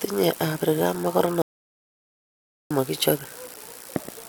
tinyei Afrika mogornotosiek mokichobei